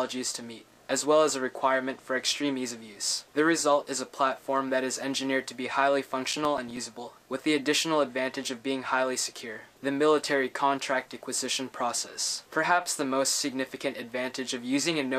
to meet as well as a requirement for extreme ease of use. The result is a platform that is engineered to be highly functional and usable, with the additional advantage of being highly secure. The military contract acquisition process. Perhaps the most significant advantage of using a